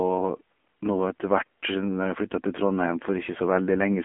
Og nå etter hvert når jeg flytta til Trondheim for ikke så veldig lenge